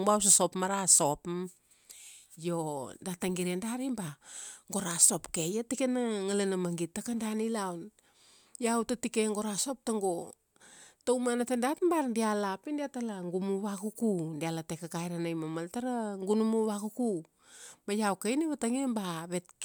ba u sosop mara sop. Io, data gire dari ba, go ra sop ke ia tikana ngalana magit ta kada nilaun. Iau tatike go ra sop tago, taumana tadat bar dia la pi diata la gumu vakuku. Dila te kakairanai gunumu vakuku. Ma iau ke ina vatang ia ba, avet